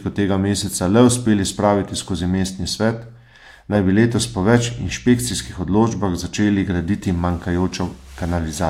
tega meseca le uspeli spraviti skozi mestni svet, naj bi letos po več inšpekcijskih odločbah začeli graditi manjkajočo kanalizacijo.